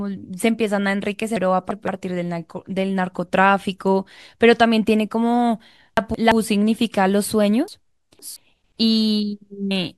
se empiezan a enriquecer, pero a partir del narco- del narcotráfico, pero también tiene como la PU significa los sueños. Y, eh,